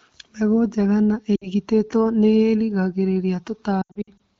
Mbega njega na irigitĩtwo nĩirigagĩrĩria tũtambi